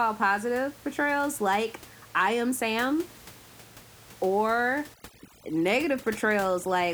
called positive portrayals, like I Am Sam, or negative portrayals, like